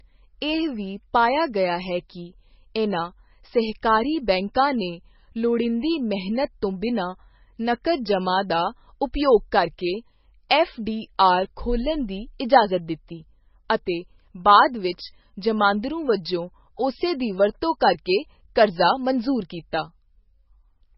ਇਹ ਵੀ ਪਾਇਆ ਗਿਆ ਹੈ ਕਿ ਇਨ੍ਹਾਂ ਸਹਿਕਾਰੀ ਬੈਂਕਾਂ ਨੇ ਲੋੜੀਂਦੀ ਮਿਹਨਤ ਤੋਂ ਬਿਨਾਂ ਨਕਦ ਜਮ੍ਹਾਂ ਦਾ ਉਪਯੋਗ ਕਰਕੇ ਐੱਫਡੀਆਰ ਖੋਲ੍ਹਣ ਦੀ ਇਜਾਜ਼ਤ ਦਿੱਤੀ ਅਤੇ ਬਾਅਦ ਵਿੱਚ ਜਮਾਂਦਰੂ ਵਜੋਂ ਉਸੇ ਦੀ ਵਰਤੋਂ ਕਰਕੇ ਕਰਜ਼ਾ ਮਨਜ਼ੂਰ ਕੀਤਾ।